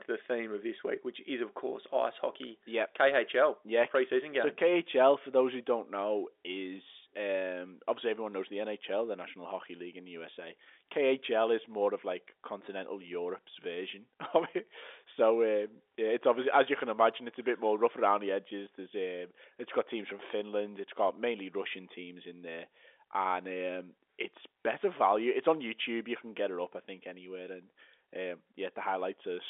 the theme of this week, which is, of course, ice hockey. Yeah, KHL. Yeah. Preseason game. So KHL, for those who don't know, is um, obviously everyone knows the NHL, the National Hockey League in the USA. KHL is more of like continental Europe's version of it. So um, yeah, it's obviously, as you can imagine, it's a bit more rough around the edges. There's um, it's got teams from Finland. It's got mainly Russian teams in there, and um, it's better value. It's on YouTube. You can get it up, I think, anywhere and um, yeah, the highlights are